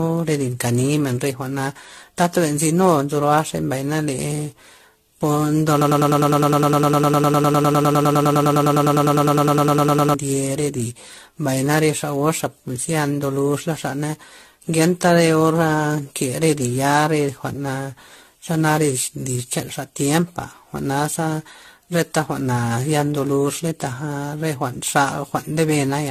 re di' nkanimen re jwa'na ta'ta ben nzynu ben nzo ro'axey mbay na le pol ndy re di' mbay na re xa gox ze ndolux la'xana ngenta re or re ke re di' ya're jwa'n xanak re ndi'n chan xa tiempa, jwa'naza reta jwa'na ya ndoluxley taja re jwa'n xa jwa'n ndebe naya'.